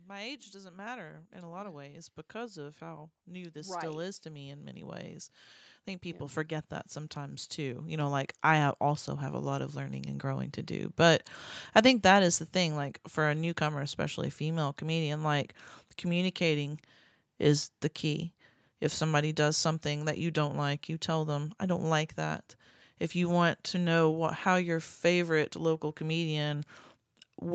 My age doesn't matter in a lot of ways because of how new this right. still is to me in many ways. I think people yeah. forget that sometimes too. You know, like I also have a lot of learning and growing to do. But I think that is the thing, like for a newcomer, especially a female comedian, like communicating is the key. If somebody does something that you don't like, you tell them, I don't like that. If you want to know what, how your favorite local comedian